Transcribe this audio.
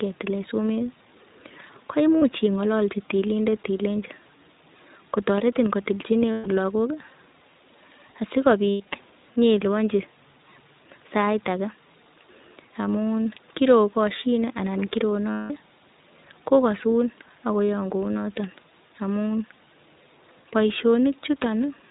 ketil sumek koimuch ing'olochi tilindet ilenchi kotoretin kotilchineun lagok asikobit inyeilibonji sait age amunk kirokoshine anan kironoiye kogasun ak koyaun kou noto amun boisionik chuton